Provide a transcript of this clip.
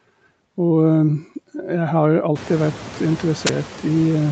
Og jeg har jo alltid vært interessert i